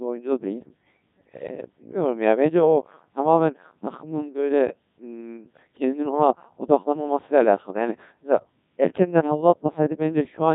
bir oyuncu da değil. E, bilmiyorum ya. Bence o tamamen takımın böyle m, kendini ona odaklanmamasıyla alakalı. Yani mesela erkenden havlu atmasaydı bence şu